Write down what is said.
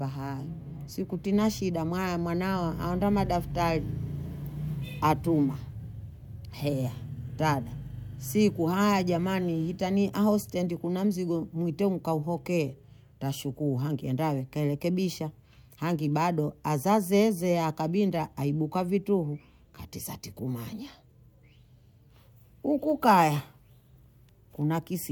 haya, siku tina shida mwaya mwanao aonda madaftali, atuma heya tada, siku haya jamani itani aho stendi kuna mzigo muite mkaupokee, tashukuyu hangienda awe kairekebisha, hangi bado azazeze akabinda aibuka vituhu katisatikumanya, huku kaya kuna kisima